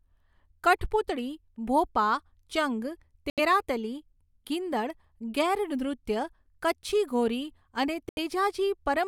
કઠપૂતળી, ભોપા, ચંગ, તેરાતલી, ગીંદડ, ગૈર નૃત્ય, કચ્છી ઘોરી અને તેજાજી